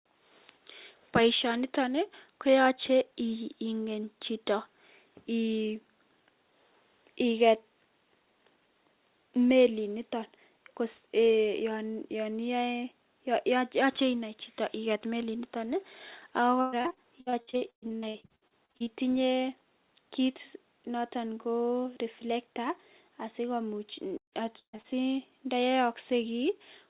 Boisionito koyache ingen chito iket melinito koyon iyae yoche inai chito iket melinito ako kora yochei inai itinye kit noton ko reflector asinda yooksei kiiy